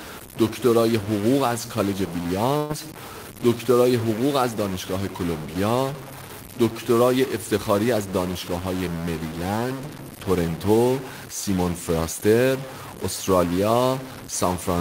دکترای حقوق از کالج ویلیامز، دکترای حقوق از دانشگاه کلمبیا، دکترای افتخاری از دانشگاه های مریلند، تورنتو، سیمون فراستر، استرالیا، سان